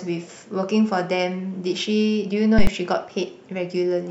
with working for them did she do you know if she got paid regularly